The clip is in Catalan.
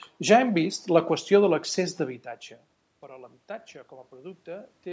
Ja hem vist la qüestió de l'excés d'habitatge, però l'habitatge com a producte